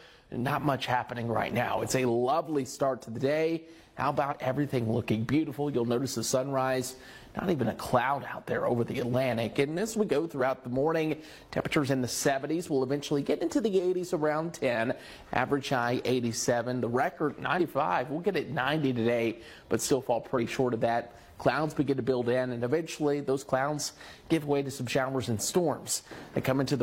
not much happening right now. It's a lovely start to the day. How about everything looking beautiful? You'll notice the sunrise, not even a cloud out there over the Atlantic. And as we go throughout the morning, temperatures in the 70s will eventually get into the 80s around 10. Average high 87. The record 95. We'll get it 90 today, but still fall pretty short of that. Clouds begin to build in, and eventually those clouds give way to some showers and storms that come into the